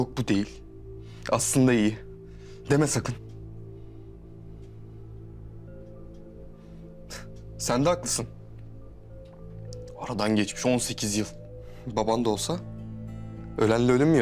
yok bu değil. Aslında iyi. Deme sakın. Sen de haklısın. Aradan geçmiş 18 yıl. Baban da olsa ölenle ölünmüyor